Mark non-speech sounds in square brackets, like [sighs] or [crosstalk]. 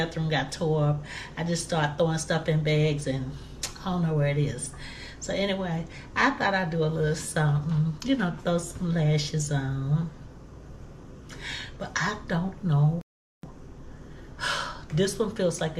bathroom got tore up, I just started throwing stuff in bags and I don't know where it is. So anyway, I thought I'd do a little something, you know, throw some lashes on. But I don't know. [sighs] This one feels like